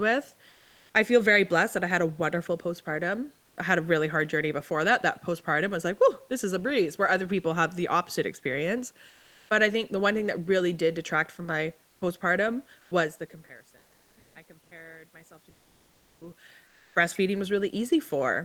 with. I feel very blessed that I had a wonderful postpartum. I had a really hard journey before that. That postpartum was like, whoa, this is a breeze, where other people have the opposite experience. But I think the one thing that really did detract from my postpartum was the comparison. Mm-hmm. I compared myself to who breastfeeding was really easy for.